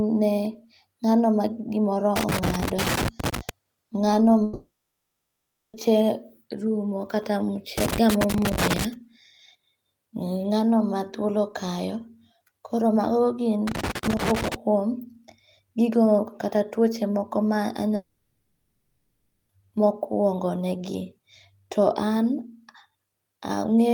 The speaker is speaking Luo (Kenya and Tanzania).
ne ng'ano ma gimoro anga'do , ng'ano muche rumo, kata gamo muya, ng'ano ma thuol okayo, koro mago gin moko kuom gigo kata twoche moko ma anyalo mokuongone gi, to an ange'yo